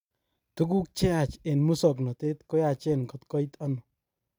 Tukuk cheyach eng musoknotet koyachen kot koit ano.